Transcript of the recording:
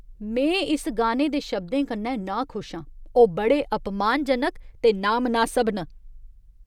में इस गाने दे शब्दें कन्नै नाखुश आं। ओह् बड़े अपमानजनक ते नामनासब न।